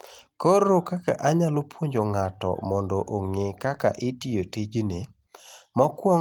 Koro kaka anyalo puonjo ng'ato mondo ong'e kaka itiyo tijni, mokuongo